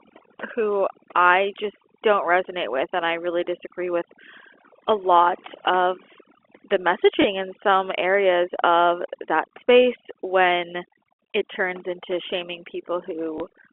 who I just don't resonate with, and I really disagree with a lot of the messaging in some areas of that space when it turns into shaming people who